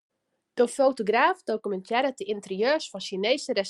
De fotograaf dokumintearret de ynterieurs fan Sjineeske